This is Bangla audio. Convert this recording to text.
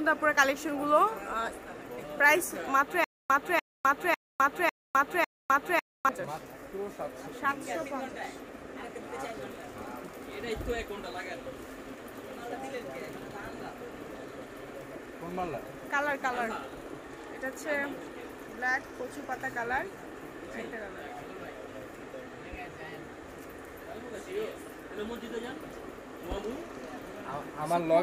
সুন্দর পুরো কালেকশনগুলো প্রাইস মাত্র পঞ্চাশ সাতশো পঞ্চাশ কালার কালার এটা হচ্ছে ব্ল্যাক কচু পাতা কালার আমার লগে